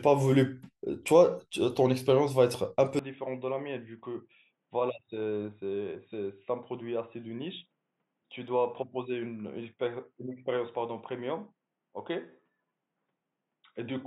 pas voulu. euh, Toi, tu- ton expérience va être un peu différente de la mienne, vu que voilà, c'est c'est- c'est- c'est un produit assez de niche. Tu dois proposer une, une expé- une expérience pardon, premium. OK? Et du